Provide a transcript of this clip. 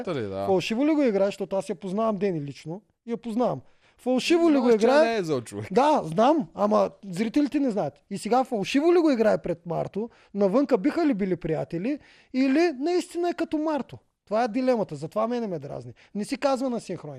да. Фалшиво ли го играе, защото аз я познавам Дени лично и я познавам. Фалшиво ли го играе? Не е зъл човек. Да, знам, ама зрителите не знаят. И сега фалшиво ли го играе пред Марто? Навънка биха ли били приятели? Или наистина е като Марто? Това е дилемата, затова мене ме дразни. Не си казва на синхроните